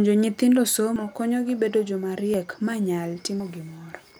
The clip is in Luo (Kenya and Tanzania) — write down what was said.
nyithindo somo konyo gi bedo joma riek manyal timo gimoro.